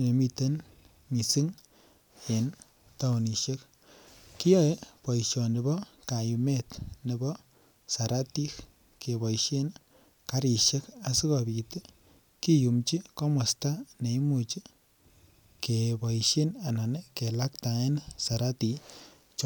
nemiten missing e townishek . Kiyoe boishoni bo kayumet nebo saratik keboishen karishek asikopit tii kiyumchi komosto neimuch keboishen ana nii kelaktaen saratik kii